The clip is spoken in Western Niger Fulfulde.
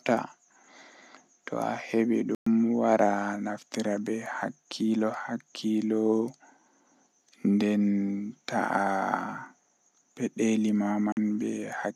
tomi hasiti njamdi sappo mi taska mi dilla kuugal njamdi sappo e go'o eh milora mi nyama nyamdu nange njamdi didi eh nden mi umma njamdi